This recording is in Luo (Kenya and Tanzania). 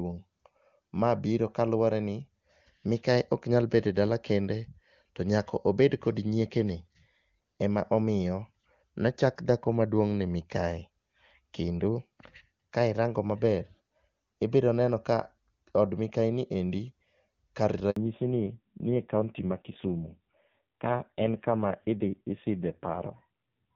maduong' .Ma biro kaluwore ni mikayi ok nyal bede dala kende to nyako obed kod nyieke ni emomiyo nochak dhako maduong' ni mikayi .Kendo ka irango maber ibiro rango ka od mikayi ni endi kar ranyisi ni nie kaunti ma kisumu ka en kama idhi isidhe paro.